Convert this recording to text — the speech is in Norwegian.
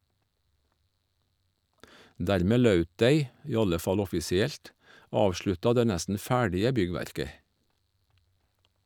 Dermed laut dei - i alle fall offisielt - avslutta det nesten ferdige byggverket.